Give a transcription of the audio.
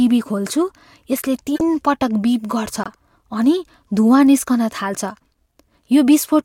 TV खोल्छु, यसले तिनपटक बिप गर्छ अनि धुवाँ निस्कन थाल्छ। यो विस्फोट